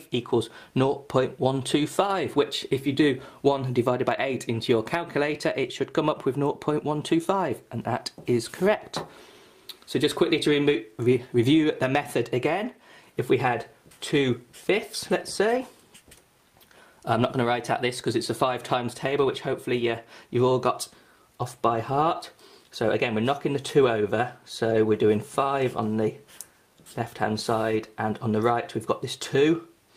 equals 0.125, which if you do 1 divided by 8 into your calculator, it should come up with 0.125, and that is correct. So just quickly to re review the method again, if we had 2 fifths, let's say, I'm not going to write out this because it's a 5 times table, which hopefully uh, you've all got off by heart. So again, we're knocking the 2 over, so we're doing 5 on the left hand side and on the right we've got this 2